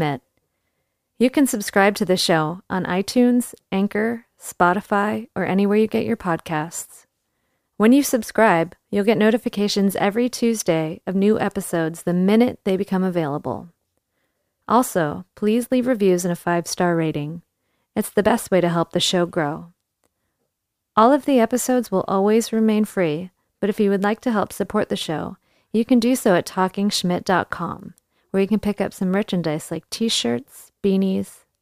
You can subscribe to the show on iTunes, Anchor, Spotify, or anywhere you get your podcasts. When you subscribe, you'll get notifications every Tuesday of new episodes the minute they become available. Also, please leave reviews and a five star rating. It's the best way to help the show grow. All of the episodes will always remain free, but if you would like to help support the show, you can do so at talkingschmidt.com, where you can pick up some merchandise like t shirts, beanies,